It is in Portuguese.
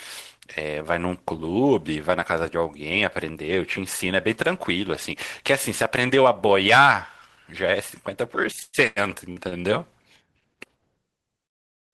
é, vai num clube, vai na casa de alguém, aprendeu, te ensina, é bem tranquilo, assim. Que assim, se aprendeu a boiar, já é cinquenta por cento entendeu?